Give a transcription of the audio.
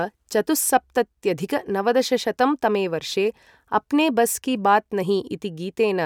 चतुःसप्तत्यधिक नवदशशतं तमे वर्षे अपने बस की बात नही इति गीतेन